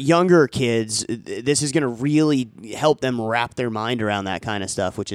younger kids, this is going to really help them wrap their mind around that kind of stuff, which